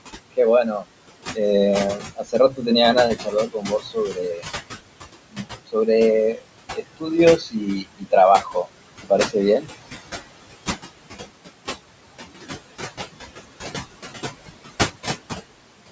Qué bueno. Eh, hace rato tenía ganas de charlar con vos sobre, sobre estudios y, y trabajo. ¿Te parece bien?